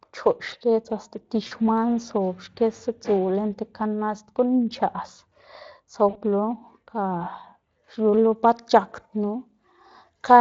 pchoꞌx skedz axta tib xman sob xkisa tsuwu lën tib kanast guꞌn nchaꞌs, soblo ga yulo bat c̲h̲akdnu.